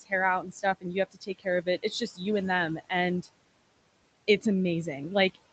hair out and stuff, and you have to take care of it. It's just you and them, and it's amazing. Like